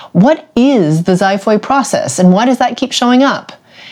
What is the xiphoid process and why does that keep showing up?